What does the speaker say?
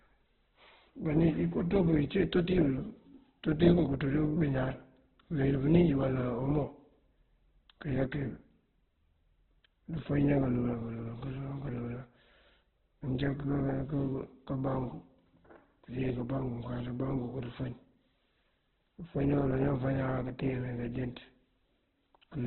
Banij iko ţop këtoti yul itoti iko këţú dí ubeñuwar këweel pënij wala omo këyak yul. Këdu fañëna kaloolan kaloolan kaloolan mënjeej kabanku, kajeej kabanku mënkáţ kabanku këdu fañ. Këfañëna kaloolan këjá mënfañëna këteen mee kajënţ